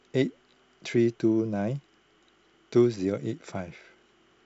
eight three two nine two zero eight five